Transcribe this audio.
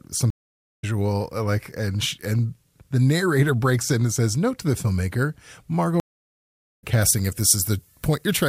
something visual, uh, like and and the narrator breaks in and says, "Note to the filmmaker: Margot casting if this is the point you're trying